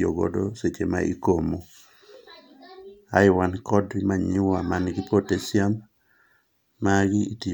itiyogodo seche ma ikomo. Ae wan kod manyiwa mangi potassium, magi